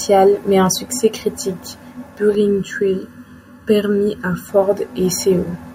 mais un succès critique, Burning Tree permis à Ford et Co.